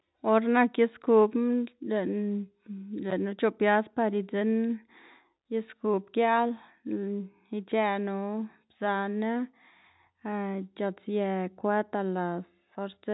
Or nak is kubna lëꞌ- lëꞌnu c̲h̲obias par idzinn is kub giaꞌl ic̲h̲ëꞌnu pzanná c̲h̲atsye kwet a las or sdzinn